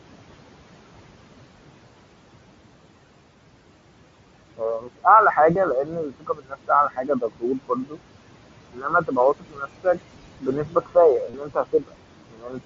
آه، مش اعلى حاجة لان الثقة بالنفس اعلى حاجة ده غرور برضو انما تبقى واثق من نفسك بنسبة كفاية ان انت هتبقى ان انت